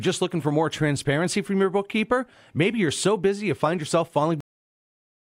just looking for more transparency from your bookkeeper? Maybe you're so busy you find yourself falling